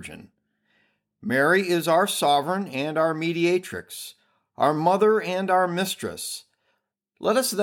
Virgin. Mary is our sovereign and our mediatrix, our mother and our mistress. Let us then